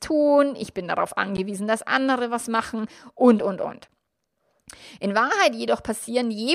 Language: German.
tun, ich bin darauf angewiesen, dass andere was machen und, und, und. In Wahrheit jedoch passieren jedem